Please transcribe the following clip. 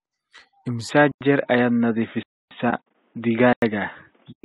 immisa jeer ayaad nadiifisaa digaaga digaaga